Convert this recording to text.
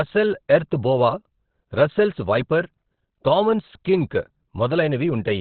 Russell earth boa, Russell's viper, common skink మొదలైనవి ఉంటాయి.